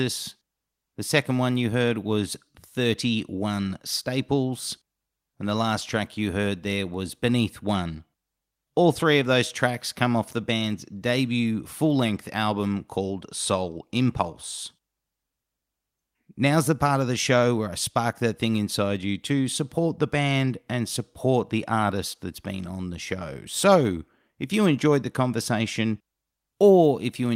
The second one you heard was 31 Staples. And the last track you heard there was Beneath One. All three of those tracks come off the band's debut full length album called Soul Impulse. Now's the part of the show where I spark that thing inside you to support the band and support the artist that's been on the show. So, if you enjoyed the conversation or if you